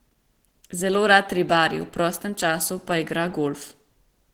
Zelo rad ribari, v prostem času pa igra golf.